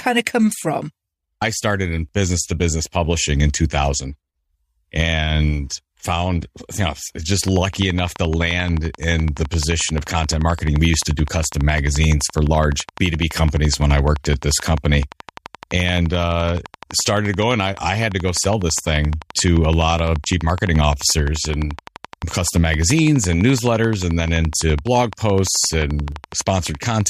kind of come from? I started in business to business publishing in 2000 and found, you know, just lucky enough to land in the position of content marketing. We used to do custom magazines for large B2B companies when I worked at this company and uh, started to go. And I, I had to go sell this thing to a lot of chief marketing officers and custom magazines and newsletters and then into blog posts and sponsored content,